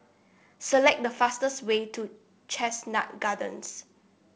select the fastest way to Chestnut Gardens